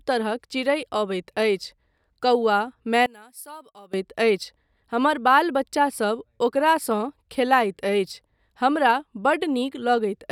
तरहक चिड़ै अबैत अछि, कौआ, मेना सब अबैत अछि, हमर बाल बच्चासब ओकरासँ खेलाइत अछि, हमरा बड्ड नीक लगैत